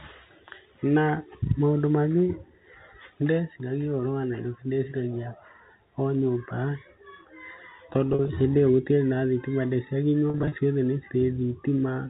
Na, maũndũ mangĩ ndeciragia ũhoro wa Nairobi ndeciragia o nyũmba tondũ hĩndĩ ĩyo gũtiarĩ na thitima ndeciragi nyũmba ciothe nĩ cirĩ thitima,